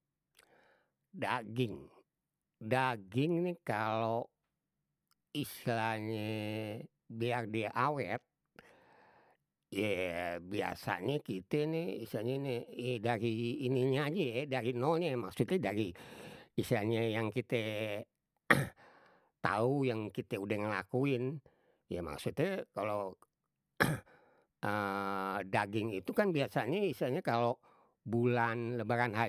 Daging, daging ni kalo istilahnye biar die awet, ye biasanye kite ni istilahnye ni ye dari ininye aje ye, dari nolny maksudnye dari istilahnye yang kite tahu yang kite udah ngelakuin. Ya maksudnye kalau daging itu kan biasanye istilahnye kalo bulan lebaran